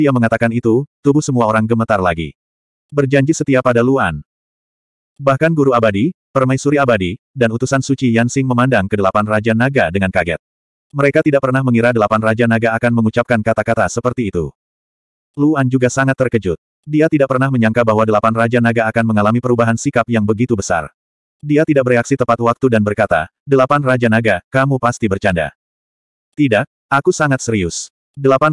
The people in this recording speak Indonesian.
dia mengatakan itu, tubuh semua orang gemetar lagi. Berjanji setia pada Luan, Bahkan guru abadi, permaisuri abadi, dan utusan suci Yansing memandang ke delapan Raja Naga dengan kaget. Mereka tidak pernah mengira delapan Raja Naga akan mengucapkan kata-kata seperti itu. Luan juga sangat terkejut. Dia tidak pernah menyangka bahwa delapan Raja Naga akan mengalami perubahan sikap yang begitu besar. Dia tidak bereaksi tepat waktu dan berkata, Delapan Raja Naga, kamu pasti bercanda. Tidak, aku sangat serius. Delapan